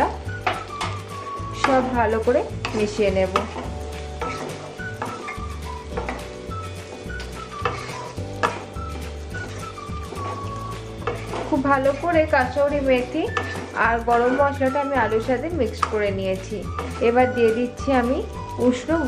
সব ভালো করে মিশিয়ে নেব খুব ভালো করে কাঁচৌরি মেথি আর গরম মশলাটা আমি আলুর সাথে মিক্স করে নিয়েছি এবার দিয়ে দিচ্ছি আমি উষ্ণ